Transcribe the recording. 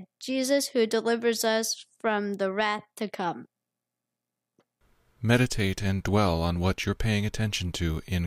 Jesus, who delivers us from the wrath to come. Meditate and dwell on what you're paying attention to in